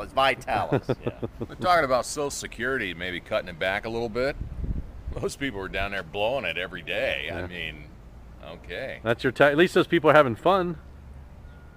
it's Vitalis. yeah. We're talking about Social Security maybe cutting it back a little bit. Most people are down there blowing it every day. Yeah. I mean, okay. That's your. Ta- at least those people are having fun.